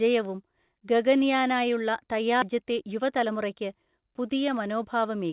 വിജയവും ഗഗൻയാനായുള്ള തയ്യാറെടുപ്പുകളും രാജ്യത്തെ യുവതലമുറയ്ക്ക് പുതിയ മനോഭാവമേകി.